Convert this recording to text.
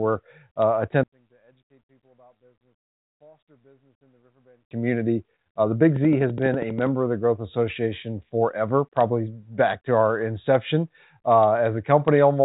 We're uh, attempting to educate people about business, foster business in the Riverbend community. Uh, the Big Z has been a member of the Growth Association forever, probably back to our inception uh, as a company almost.